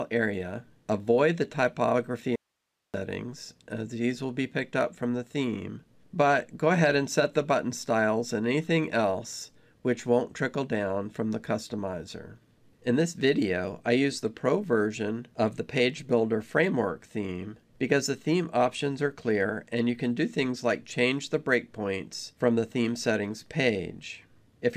area. Avoid the typography settings, as these will be picked up from the theme. But go ahead and set the button styles and anything else which won't trickle down from the customizer. In this video, I use the Pro version of the Page Builder Framework theme because the theme options are clear and you can do things like change the breakpoints from the theme settings page. If